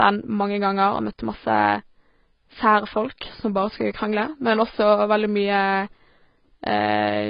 stand mange ganger og møtte masse sære folk som bare skulle krangle, men også veldig mye